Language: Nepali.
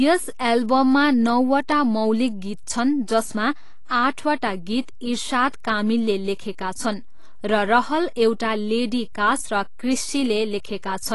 यस एल्बममा नौवटा मौलिक गीत छन् जसमा आठवटा गीत इरसाद कामिलले लेखेका छन् र रहल एउटा लेडी कास र क्रिस्सीले लेखेका छन्।